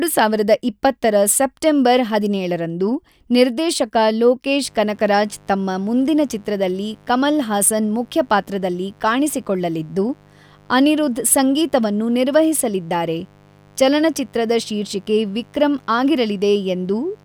September ೧೭ರಂದು, ನಿರ್ದೇಶಕ ಲೋಕೇಶ್ ಕನಕರಾಜ್ ತಮ್ಮ ಮುಂದಿನ ಚಿತ್ರದಲ್ಲಿ ಕಮಲ್ ಹಾಸನ್ ಮುಖ್ಯ ಪಾತ್ರದಲ್ಲಿ ಕಾಣಿಸಿಕೊಳ್ಳಲಿದ್ದು, ಅನಿರುದ್ಧ್ ಸಂಗೀತವನ್ನು ನಿರ್ವಹಿಸಲಿದ್ದಾರೆ, ಚಲನಚಿತ್ರದ ಶೀರ್ಷಿಕೆ ʼವಿಕ್ರಮ್‌ʼ ಆಗಿರಲಿದೆ ಎಂದು